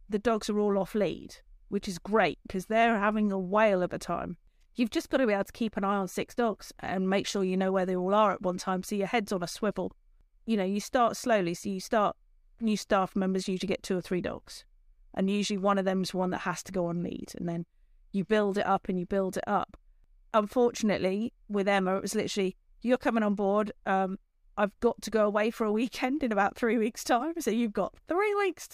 the dogs are all off lead, which is great because they're having a whale of a time. You've just got to be able to keep an eye on six dogs and make sure you know where they all are at one time so your head's on a swivel. You know, you start slowly, so you start new staff members usually get two or three dogs. And usually one of them's one that has to go on lead and then you build it up and you build it up. Unfortunately, with Emma, it was literally, you're coming on board. Um, I've got to go away for a weekend in about three weeks' time. So you've got three weeks